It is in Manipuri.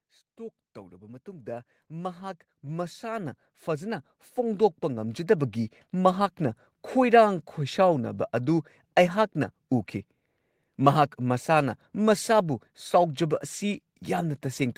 ꯁ꯭ꯇꯣꯛ ꯇꯧꯔꯕ ꯃꯇꯨꯡꯗ ꯃꯍꯥꯛ ꯃꯁꯥꯅ ꯐꯖꯅ ꯐꯣꯡꯗꯣꯛꯄ ꯉꯝꯖꯗꯕꯒꯤ ꯃꯍꯥꯛꯅ ꯈꯣꯏꯔꯥꯡ-ꯈꯣꯏꯁꯥꯎꯅꯕ ꯑꯗꯨ ꯑꯩꯍꯥꯛꯅ ꯎꯈꯤ ꯫ ꯃꯍꯥꯛ ꯃꯁꯥꯅ-ꯃꯁꯥꯕꯨ ꯁꯥꯎꯖꯕ ꯑꯁꯤ ꯌꯥꯝꯅ ꯇꯁꯦꯡ-ꯇꯁꯦꯡꯉꯤ